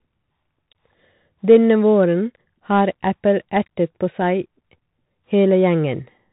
Denne våren har Apple ertet på seg hele gjengen.